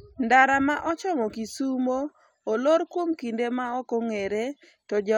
ndara ma ochomo kisumo olor kuom kinde ma ok ong'ere to jo